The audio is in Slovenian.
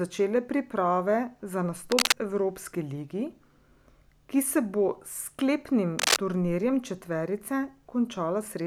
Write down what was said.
začele priprave za nastop v evropski ligi, ki se bo s sklepnim turnirjem četverice končala